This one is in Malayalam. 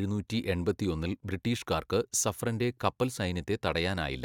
എഴുനൂറ്റി എൺപത്തിയൊന്നിൽ ബ്രിട്ടീഷുകാർക്ക് സഫ്രൻന്റെ കപ്പൽസൈന്യത്തെ തടയാനായില്ല.